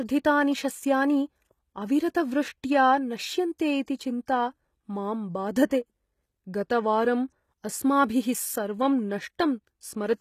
वर्धितानि शस्यानि अविरतवृष्ट्या नश्यन्ते इति चिन्ता माम् बाधते। गतवारं अस्माभिः सर्वं नष्टं स्मरति